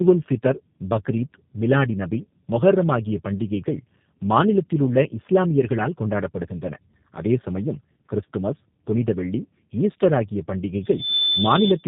உல் ஃபிதர், பக்ரீத், மிலாடி நபி, முஹர்ரம் ஆகிய பண்டிகைகள் மாநிலத்திலுள்ள இஸ்லாமியர்களால் கொண்டாடப்படுகின்றன அதே சமயம் கிறிஸ்துமஸ், புனித வெள்ளி, ஈஸ்டர் ஆகிய பண்டிகைகள் மாநிலத்திலுள்ள